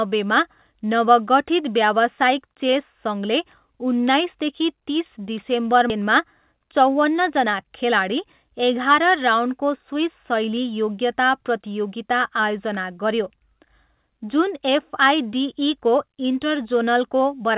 नवगठित व्यावसायिक चेस सङ्घले उन्नाइसदेखि तिस डिसेम्बरमा ग्रोनिन्जेनमा चवन्नजना खेलाडी, एघाह्र राउन्डको स्विस शैली योग्यता प्रतियोगिता आयोजना गऱ्यो, जुन एफआइडिईको इन्टरजोनलको